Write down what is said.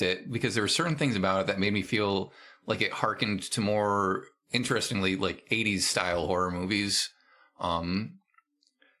it because there were certain things about it that made me feel like it harkened to more interestingly like 80s style horror movies. Um,